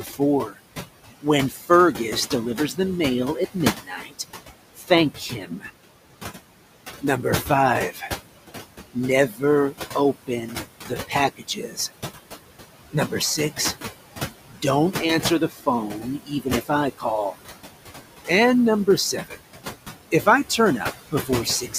4. When Fergus delivers the mail at midnight, thank him. Number 5. Never open the packages. Number 6. Don't answer the phone even if I call. And number 7. If I turn up before 6